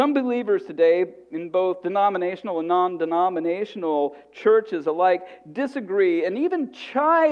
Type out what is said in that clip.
some believers today in both denominational and non denominational churches alike disagree and even chide